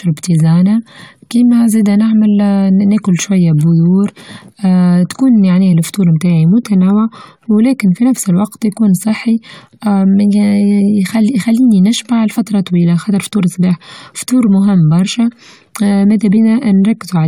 تي زانا كيما زانا نعمل آآ ناكل شوية بذور آآ تكون يعني الفطور بتاعي متناوع ولكن في نفس الوقت يكون صحي، من آآ يخل-يخليني نشبع لفترة طويلة هذا فطور الصباح فطور مهم برشا لذا بينا نركزوا